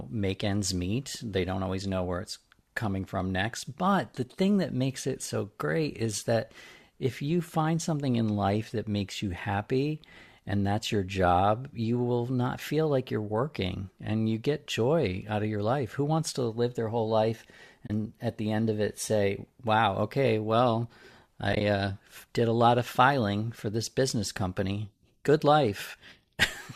make ends meet. They don't always know where it's coming from next. But the thing that makes it so great is that if you find something in life that makes you happy and that's your job, you will not feel like you're working and you get joy out of your life. Who wants to live their whole life and at the end of it say, wow, okay, well, I uh, did a lot of filing for this business company. Good life.